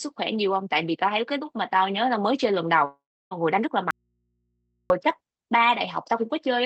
sức khỏe nhiều không? Tại vì tao thấy cái lúc mà tao nhớ là mới chơi lần đầu mọi người đánh rất là mạnh hồi cấp ba đại học tao cũng có chơi